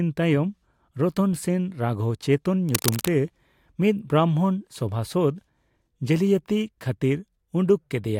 ᱛᱟᱭᱚᱢ ᱨᱚᱛᱚᱱ ᱥᱮᱱ ᱨᱟᱜᱷᱚᱵ ᱪᱮᱛᱚᱱ ᱧᱩᱛᱩᱢᱛᱮ ᱢᱤᱫ ᱵᱷᱟᱨᱚᱢᱵᱚᱱ ᱥᱚᱵᱷᱟᱥᱚᱫ ᱡᱟᱹᱞᱤᱭᱟᱹᱛᱤ ᱠᱷᱟᱹᱛᱤᱨ ᱩᱰᱩᱜ ᱠᱮᱫᱮᱭᱟᱠᱚ